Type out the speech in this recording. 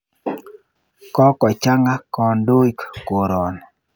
Kokochang'a kandoik koroni